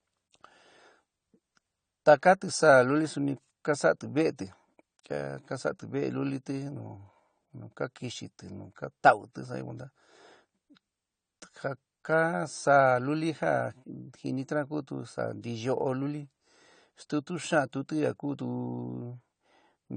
Taká tisaá luli suni ka sa'ati ve'eti ka ka sa'ati veé lulitɨ nu ka kixitɨ nu ka ta'uti ka sa'ayo kuenta, ja ka saá luli ja jinituna kutu saá ntiyoó luli stutu xaántuti ja kutu